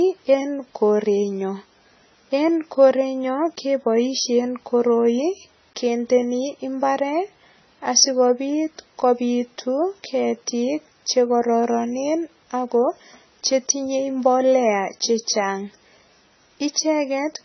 eng korenyon. En korenyon keboisien koroi kindeni imbaret asigopit kopitu ketiik che kororonen ago chetinyei mbolea che chang. Icheget